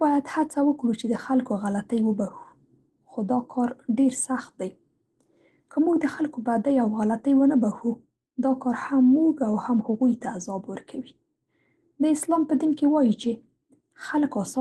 باید هڅه وکړو چې د خلکو غلطۍ وبښو، خو دا کار ډېر سخت دی. که موږ د خلکو بدۍ او غلطۍ ونه بښو دا کار هم موږ او هم هغوی ته عذاب ورکوي. د اسلام په دین کې وايي چې: خلک آسانه